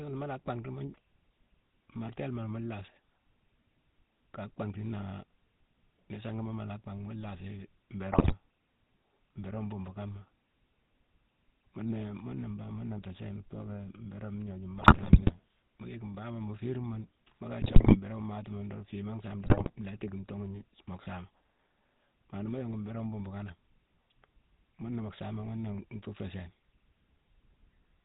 ni mu la bhangh ri, mu-gn martélema la mu laasi ka bhanghtine nangha ni sangima mu bhangh, mu laasi mbérowoma. Mbérowo bumbu kama, muna, muna mbangh muna nfé sééne tooké mbérowo ngnoju, matame né. Mu yick mbambane mu férine mune mu ka jongu mbérowo maati mune dorong, fiima nsaame dorong, nlhaa téékine tuughani: muu saama. Ma ni mu yongu mbérowo bumbu kaname muna mu saama ghuna nfu fé sééne.